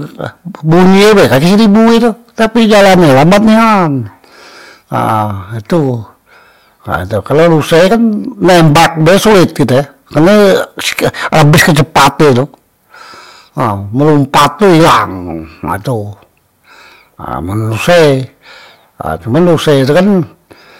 bunyi ye be kaki seribu ye tu tapi jalane lambat nian, nah itu kalo ruse kan nembak be solet kite, karne se ke abes ke cepat ye tu na melumpat tu ilang nah itu nah men ruse, cuman ruse tu kan